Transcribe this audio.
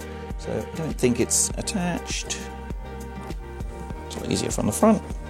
So I don't think it's attached. It's a lot easier from the front.